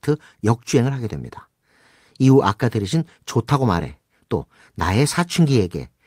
역주행을 하게 됩니다. 이후 아까 들으신 좋다고 말해 또 나의 사춘기에게